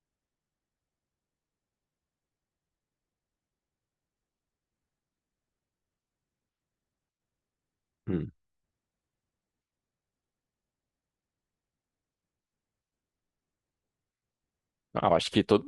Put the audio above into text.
hum. Ah, eu acho que todo